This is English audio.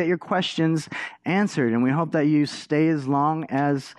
your questions answered and we hope that you stay as long as